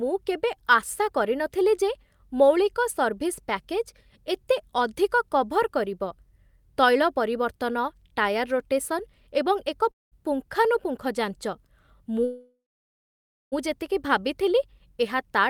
ମୁଁ କେବେ ଆଶା କରିନଥିଲି ଯେ ମୌଳିକ ସର୍ଭିସ୍ ପ୍ୟାକେଜ୍ ଏତେ ଅଧିକ କଭର୍ କରିବ, ତୈଳ ପରିବର୍ତ୍ତନ, ଟାୟାର୍ ରୋଟେସନ୍, ଏବଂ ଏକ ପୁଙ୍ଖାନୁପୁଙ୍ଖ ଯାଞ୍ଚ ମୁଁ ଯେତିକି ଭାବିଥିଲି ଏହା